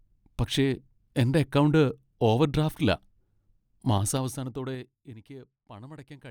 പക്ഷേ എന്റെ അക്കൗണ്ട് ഓവർഡ്രാഫ്റ്റിലാ, മാസാവസാനത്തോടെ എനിക്ക് പണമടയ്ക്കാൻ